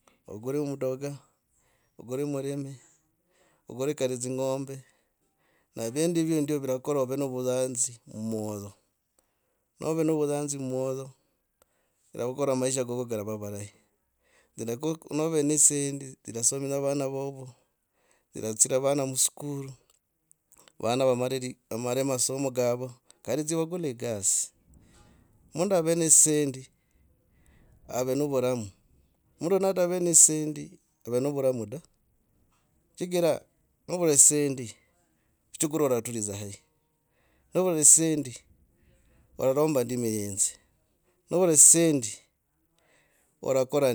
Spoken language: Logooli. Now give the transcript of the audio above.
okuri mudoga. okuri murimi. okuri kari dzing’ombe ne vindu hivyo ndio virakurora ove navuyanzi mumwayo nove novuyanzi mumwoyo virakukora amaisha koko karava marahi viraku, nove ne dzisendi dzirasominya vana vovo, viratsira vana muskulu. vana vamare li. vamare masomo kavo kari tsivakule egasi. Mundu ave ne dszisendi ave navuramu, mundu native dzisendi ave navaramu da. chigira novura dzisendi choguria anaturiza ahi. Novura dzisendi oraromba ndi miyinzi. Novura dzisendi orakora